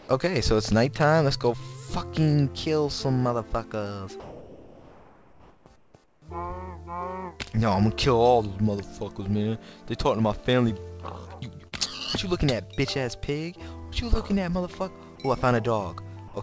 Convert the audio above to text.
Okay, so it's nighttime. Let's go fucking kill some motherfuckers. No, I'm gonna kill all those motherfuckers, man. They talking to my family. You, what you looking at, bitch ass pig? What you looking at, motherfucker? Oh, I found a dog.